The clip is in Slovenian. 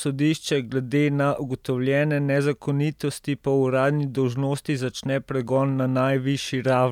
sodišče glede na ugotovljene nezakonitosti po uradni dolžnosti začne pregon na najvišji